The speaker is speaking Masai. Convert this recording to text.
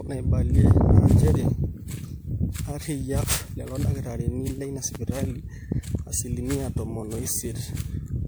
naibalie naa njere arriyiak lelo dakitarini leina sipitali asilimia tomon oisiet